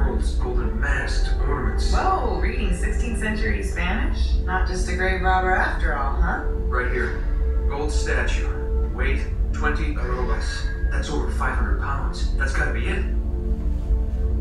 emeralds, golden masked ornaments. Whoa, reading 16th century Spanish? Not just a grave robber after all, huh? Right here. Gold statue. Weight 20 arrobas. That's over 500 pounds. That's gotta be it.